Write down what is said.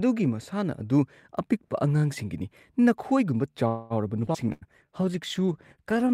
ꯃꯗꯨꯒꯤ ꯃꯁꯥꯟꯅ ꯑꯗꯨ ꯑꯄꯤꯛꯄ ꯑꯉꯥꯡꯁꯤꯡꯒꯤꯅꯤ꯫ ꯅꯈꯣꯏꯒꯨꯝꯕ ꯆꯥꯎꯔꯕ ꯅꯨꯄꯥꯁꯤꯡꯅ ꯍꯧꯖꯤꯛꯁꯨ ꯀꯔꯝꯅ